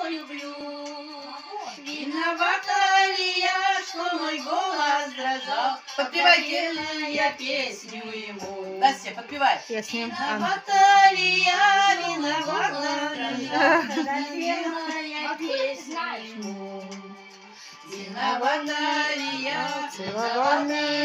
люблю, виновата ли я, что мой голос дрожал, подпевайте я песню ему. Настя, подпевай. Песню. Виновата ли я, виновата дрожал, я песню ему. Виновата ли я, целовал,